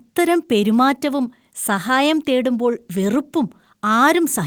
അത്തരം പെരുമാറ്റവും, സഹായം തേടുമ്പോൾ വെറുപ്പും ആരും